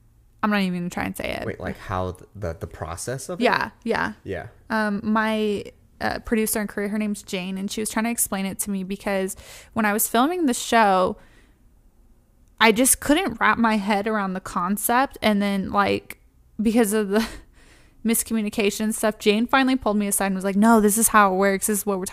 I'm not even gonna try and say it. Wait, like how the the process of yeah, it? Yeah, yeah, Um, my uh, producer in Korea, her name's Jane, and she was trying to explain it to me because when I was filming the show, I just couldn't wrap my head around the concept, and then like because of the miscommunication stuff, Jane finally pulled me aside and was like, "No, this is how it works. This is what we're